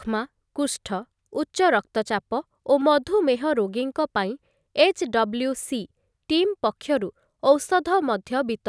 କୁଷ୍ଠ, ଉଚ୍ଚ ରକ୍ତଚାପ ଓ ମଧୁମେହ ରୋଗୀଙ୍କ ପାଇଁ ଏଚ୍‌ଡବ୍‌ଲ୍ୟୁସି ଟିମ୍ ପକ୍ଷରୁ ଔଷଧ ମଧ୍ୟ